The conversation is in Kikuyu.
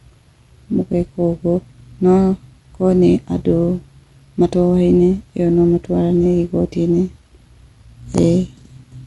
Mũgeka ũguo na korwo nĩ andũ matoyaine, ĩyo nomũtwarane igoti-inĩ.